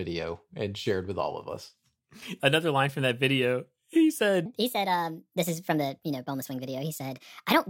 video and shared with all of us. Another line from that video. He said, he said, um, this is from the, you know, boneless wing video. He said, I don't